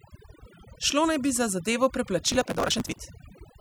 Šlo naj bi za zadevo preplačila predora Šentvid.